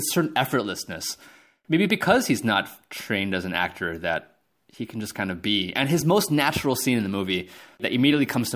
certain effortlessness, maybe because he's not trained as an actor that he can just kind of be. And his most natural scene in the movie that immediately comes to